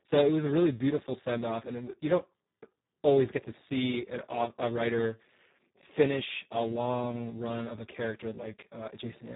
So it was a really beautiful send off. And it, you don't always get to see an, a writer finish a long run of a character like uh, Jason